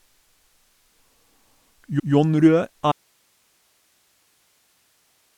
Jon Rød